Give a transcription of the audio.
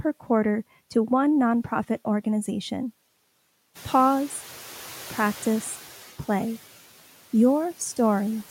per quarter to one nonprofit organization. Pause, practice, play. Your story